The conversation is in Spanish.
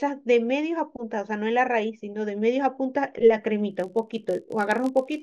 echas de medios a puntas, o sea, no en la raíz, sino de medios a puntas la cremita, un poquito, o agarras un poquito,